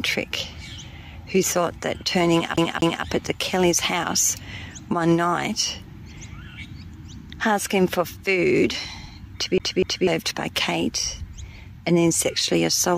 who thought that turning up at the Kellys' house one night, asking for food to be served by Kate, and then sexually assaulted